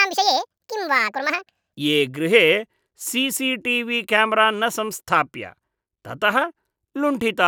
विषये किं वा कुर्मः, ये गृहे C C T V camera न संस्थाप्य, ततः लुण्ठिताः